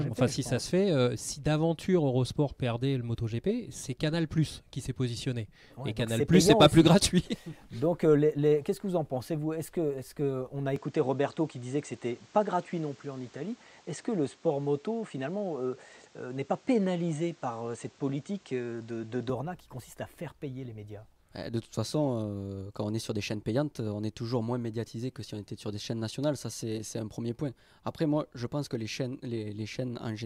enfin, si ça se fait, euh, si d'aventure Eurosport perdait le MotoGP, c'est Canal Plus qui s'est positionné. Et Canal Plus, c'est pas plus gratuit. donc, qu'est-ce que vous en pensez vous Est-ce que, est que on a écouté Roberto qui disait que c'était pas gratuit non plus en Italie Est-ce que le sport moto finalement n'est pas pénalisé par cette politique de Dorna qui consiste à faire payer les médias eh, de toute façon, euh, quand on est sur des chaînes payantes, on est toujours moins médiatisé que si on était sur des chaînes nationales. Ça, c'est un premier point. Après, moi, je pense que les chaînes, les, chaînes en